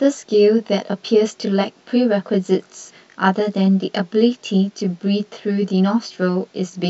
skill that appears to lack prerequisites other than the ability to breathe through the nostrils is being